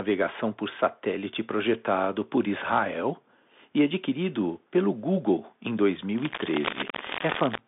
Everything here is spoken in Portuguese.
navegação por satélite projetado por Israel e adquirido pelo Google em 2013. É